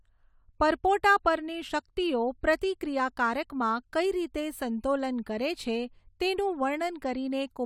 પરપોટા પરની શક્તિઓ પ્રતિક્રિયાકારકમાં કઈ રીતે સંતોલન કરે છે તેનું વર્ણન કરીને